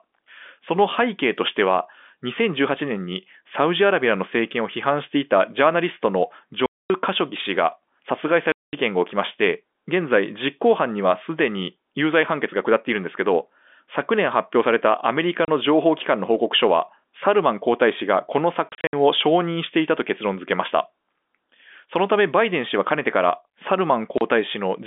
その背景としては、2018年にサウジアラビアの政権を批判していたジャーナリストのジョル・カショギ氏が殺害され事件が起きまして、現在実行犯にはすでに有罪判決が下っているんですけど、昨年発表されたアメリカの情報機関の報告書は、サルマン皇太子がこの作戦を承認していたと結論付けました。そのためバイデン氏はかねてからサルマン皇太子の